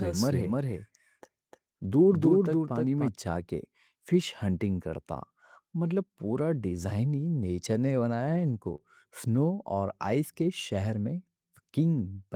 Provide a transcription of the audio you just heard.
سوئیمر ہے، دور دور تک پانی میں جا کے فش ہنٹنگ کرتا۔ مطلب پورا ڈیزائن ہی نیچر نے بنایا ان کوں سنو اور آئس کے شہر میں کِنگ